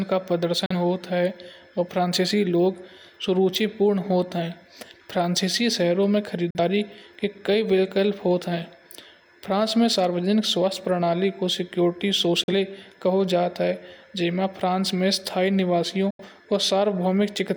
का प्रदर्शन होत है। और वह फ़्रांसिसी लोग सुरुचि पूर्ण होत हैं। फ्रांस में शहरों में खरीदारी के वाहन होत हैं। फ्रांस में सार्वजनिक स्वास्थ्य प्रणाली को सिक्योरिटी सोशल कहा जात है। जय में फ्रांस में स्थायी निवास को सार्वभौमिक चिकित्सा